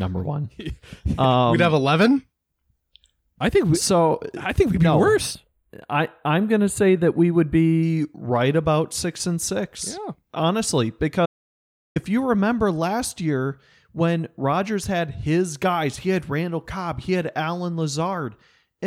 Number one, um, we'd have eleven. I think we, so. I think we'd be no, worse. I I'm going to say that we would be right about six and six. Yeah, honestly, because if you remember last year, when Rodgers had his guys, he had Randall Cobb, he had Allen Lazard.